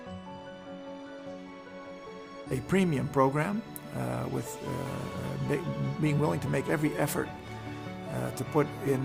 A premium program uh, with uh, uh, being willing to make every effort uh, to put in